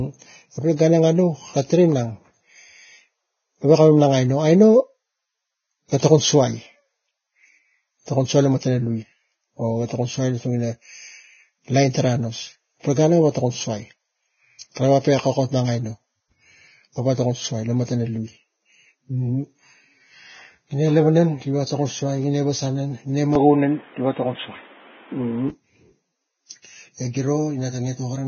lo gan nang nak tarai malang rik veko malang lo gan anino ga tokon suai, ga tokon suai lo matana liu, tokon suai lo lain tarak anos. Pal gan ang, kara veko kokot malang aino, ga veko tokan suai lo matana liu. Ri e leve nan riga veko tokon suai, ri e vasanang riga veko tokon suai, ri emogounang riga veko tokon suai. E giro ina tang etok